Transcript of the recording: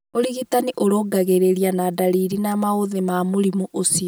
Ũrigitani ũrũngagĩriria na ndariri na maũthĩ ma mũrimũ ũcio.